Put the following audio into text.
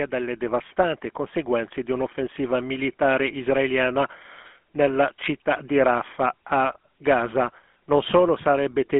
dalle devastanti conseguenze di un'offensiva militare israeliana nella città di Rafah a Gaza non solo sarebbe